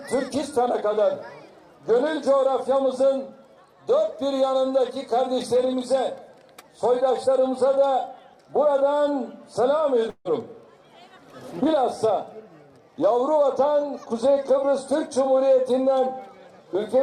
Türkistan'a kadar gönül coğrafyamızın dört bir yanındaki kardeşlerimize, soydaşlarımıza da buradan selam ediyorum. Bilhassa yavru vatan Kuzey Kıbrıs Türk Cumhuriyeti'nden